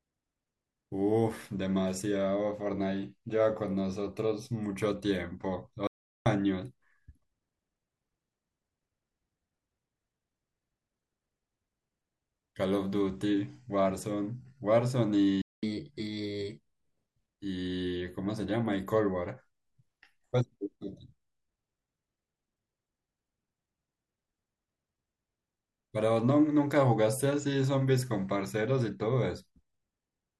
Uf, demasiado. Fortnite lleva con nosotros mucho tiempo. Ocho años. Call of Duty, Warzone, Warzone y, y, y ¿cómo se llama? Y Cold War. Pues, pero no, nunca jugaste así zombies con parceros y todo eso.